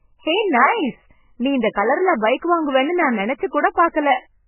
ஹே nice! நீ இந்த கலர்ல பைக் வாங்குவேன்னு நான் நினைச்சு கூட பாக்கல.